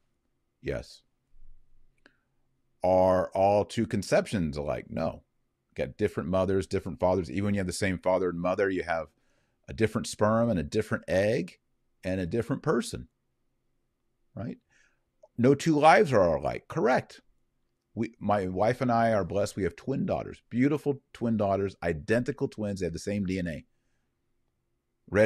Yes are all two conceptions alike. No, you got different mothers, different fathers. Even when you have the same father and mother, you have a different sperm and a different egg and a different person, right? No two lives are alike. Correct. We, my wife and I are blessed. We have twin daughters, beautiful twin daughters, identical twins. They have the same DNA, red